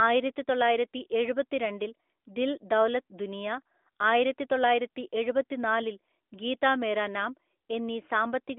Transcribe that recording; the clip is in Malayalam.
ആയിരത്തിതൊള്ളായിരത്തിഎഴുപത്തിരണ്ടില്‍ ദിൽ ദൌലത് ദുനിയ, ആയിരത്തിതൊള്ളായിരത്തിഎഴുപത്തിനാളില്‍ ഗീത മേരാ നാം എന്നീ